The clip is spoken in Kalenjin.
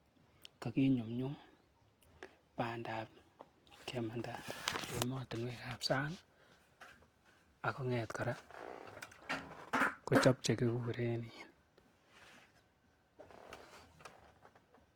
ko kikyumnyum bandab kemanda emotinuek kab sang ih Ako ng'et kora Kochab chekikuren ih